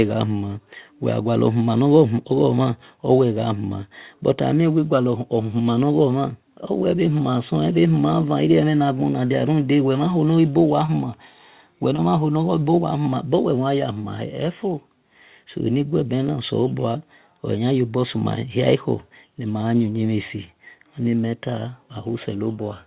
gha human wel gho gulo huma nor gho mhem owe gha human but aghamie aghamie wul gua lor human nor ghor mhan owe bhe huma ason owe bhe huma bha van irio emhen a gbona dia ran de wel mhan hol nor ghi bowa huma owe bhe huma so eni gueben na oselobuu oya rio bo su ma hia ekher ni ma gha yin uyimhei si oni me ta bha huo sebua